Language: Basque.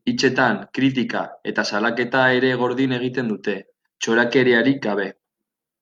Hitzetan, kritika eta salaketa ere gordin egiten dute, txorakeriarik gabe.